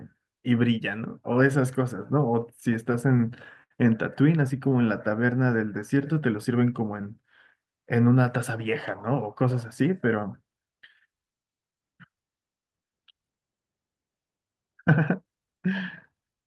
y brilla, ¿no? O esas cosas, ¿no? O si estás en, en Tatooine, así como en la taberna del desierto, te lo sirven como en, en una taza vieja, ¿no? O cosas así, pero